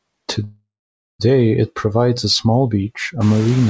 Today it provides a small beach, a marina